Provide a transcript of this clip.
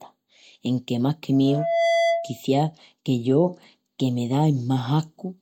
enque más que mieu quiciás que llo que me da es más ascu